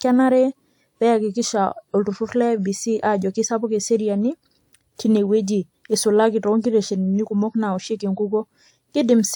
kenare neakikisha olturrur le IEBC ajo kisapuk eseriani tinewueji. Isukaki tonkiteshenini kumok nawoshieki enkukuo. Kidim